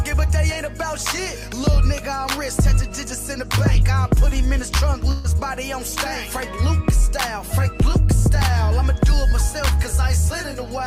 talking, but they ain't about shit. Little nigga, I'm rich, touch the digits in the bank. I'll put him in his trunk, leave his body on stain. Frank Lucas style, Frank Lucas style. I'ma do it myself, cause I ain't slid in a while.